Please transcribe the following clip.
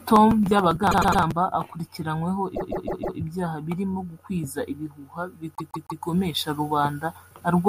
Tom Byabagamba akurikiranyweho ibyaha birimo gukwiza ibihuha bigomesha rubanda